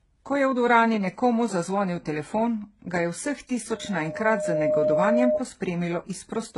Ko je v dvorani nekomu zazvonil telefon, ga je vseh tisoč naenkrat z negodovanjem pospremilo iz